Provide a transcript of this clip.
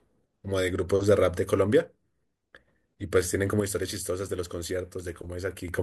como de grupos de rap de Colombia. y pues tienen como historias chistosas de los conciertos, de cómo es aquí